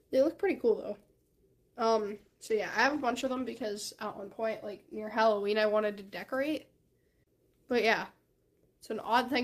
They look pretty cool though. Um, so yeah, I have a bunch of them because at one point, like near Halloween, I wanted to decorate. But yeah, it's an odd thing